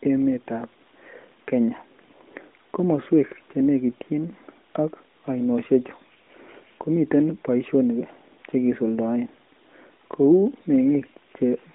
emetab kenya komoswek chemekityin ak ainosiechu komiten boisionik chekisuldoen kou meng'ik chebo